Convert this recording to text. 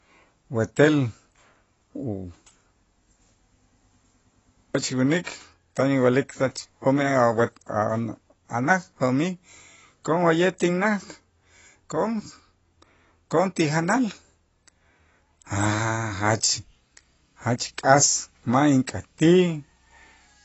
wetel u- och winik tan inwa'lik sach jo'mij a' wet a' naj jo'mij kon wa'ye' tinnaj ko'on, ko'on ti janal jach jach k'as ma' ink'atj